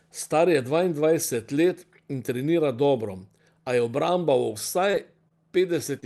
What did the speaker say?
Star je dvaindvajset let in trenira dobro, a je obramba v vsaj petdesetih